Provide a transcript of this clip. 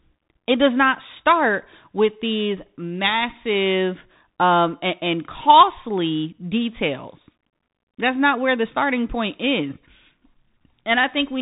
It does not start with these massive um, and, and costly details. That's not where the starting point is. And I think we